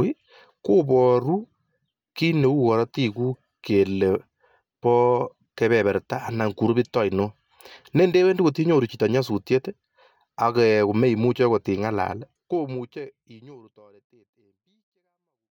koboru kii neinai Kele Bo [groupit] ainon yekenyoru nyasut kenai eng sipitalit Kele moche